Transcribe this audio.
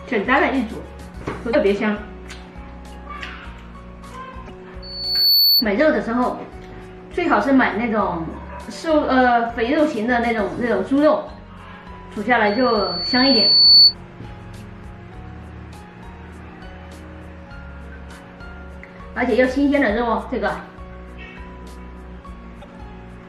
简单的一组，都别香。买肉的时候，最好是买那种瘦呃肥肉型的那种那种猪肉。煮下来就香一点，而且要新鲜的肉，哦，这个。